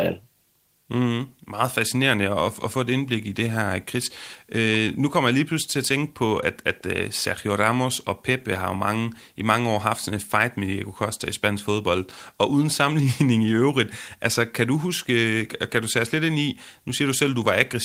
Mm, meget fascinerende at, at få et indblik i det her, Chris. Øh, nu kommer jeg lige pludselig til at tænke på, at, at uh, Sergio Ramos og Pepe har jo mange, i mange år haft sådan en fight med Diego Costa i spansk fodbold, og uden sammenligning i øvrigt, altså kan du huske, øh, kan du sætte os lidt ind i, nu siger du selv, at du var aggressiv,